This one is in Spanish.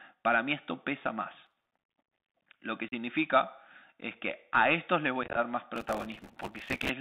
para mí esto pesa más. Lo que significa es que a estos les voy a dar más protagonismo, porque sé que es